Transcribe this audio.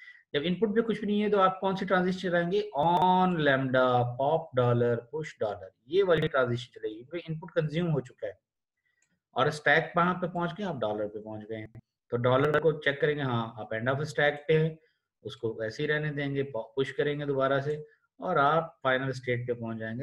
जब इनपुट पे कुछ भी नहीं है तो आप कौन सी ट्रांजिशन चलाएंगे on lambda pop dollar push dollar ये वाली ट्रांजिशन चलेगी क्योंकि इनपुट कंज्यूम हो चुका है और स्टैक वहां पे पहुंच गए आप डॉलर पे पहुंच गए तो डॉलर को चेक करेंगे हाँ आप एंड ऑफ स्टैक पे है उसको वैसे ही रहने देंगे पुश करेंगे दोबारा से और आप फाइनल स्टेट पे पहुंच जाएंगे